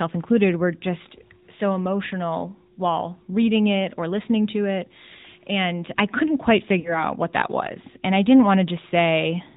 included, were just so emotional while reading it or listening to it. And I couldn't quite figure out what that was. And I didn't want to just say,